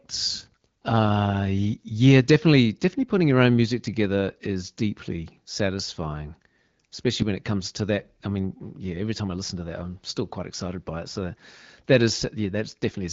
Uh, yeah, definitely. Definitely putting your own music together is deeply satisfying, especially when it comes to that. I mean, yeah, every time I listen to that, I'm still quite excited by it. So that is, yeah, that's definitely